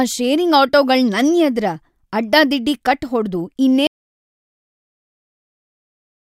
sharing ಆಟೋಗಳ್‌ ನನ್‌ ಎದ್ರ ಅಡ್ಡಾದಿಡ್ಡಿ ಕಟ್‌ ಹೊಡ್ದು ಇನ್ನೇನ